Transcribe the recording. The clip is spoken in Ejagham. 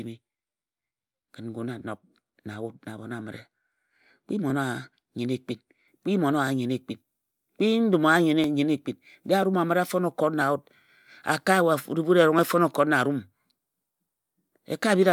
ejimi kǝn ngun a nob na wut na abhon a mǝre. Kpi mmon owa nnyen ekpin kpi mmon owa nnyen ekpin, kpi ndum owa nnyen ekpin. Dee arum amǝre a fon okot na wut, akae wut erong e fon okot na arum. E ka bhiri